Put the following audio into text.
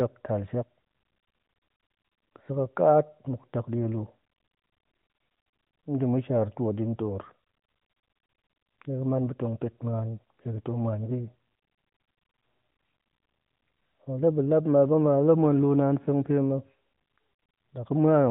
shak tal shak ga̱sek a kaat muk dak die lu nde ma̱ shar tiot din toor dega̱ man tong pet muan ga̱i pe ga̱ tong muan ga̱i, ma̱p la ba̱lap ma bama ma̱p la muan lu naan seng pe ma tong ga̱